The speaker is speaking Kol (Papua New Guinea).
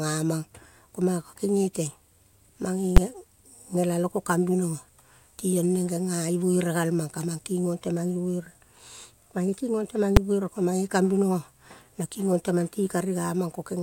gamang ko mango ka gege teng. Mange-eh gelalo, kokambinogo tiong muge genga ibuere gal mang ka mange kigong teman ibuere. Reange kigong temang ibuere ko mange kambinogo na kigong temang ti kari gamang. Ko keng